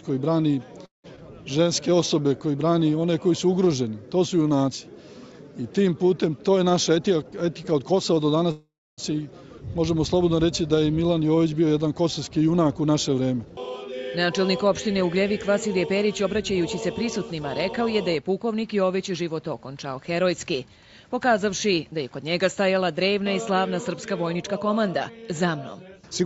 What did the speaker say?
koji brani ženske osobe koji brani one koji su ugroženi. To su junaci. I tim putem, to je naša etika od Kosova do danas i možemo slobodno reći da je Milan Jović bio jedan kosovski junak u naše vreme. Načelnik opštine Ugljevik Vasilije Perić, obraćajući se prisutnima, rekao je da je pukovnik Jović život okončao herojski, pokazavši da je kod njega stajala drevna i slavna srpska vojnička komanda, za mnom.